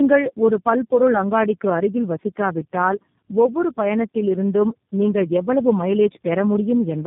நீங்கள் ஒரு பல்பொருள் அங்காடிக்கு அருகில் வசிக்காவிட்டால், ஒவ்வொரு பயணத்திலிருந்தும் நீங்கள் எவ்வளவு மைலேஜ் பெற முடியும்